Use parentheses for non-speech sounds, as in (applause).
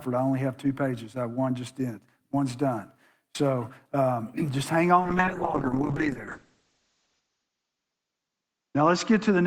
I only have two pages. I, one just did, one's done. So um, (clears throat) just hang on a minute longer and we'll be there. Now let's get to the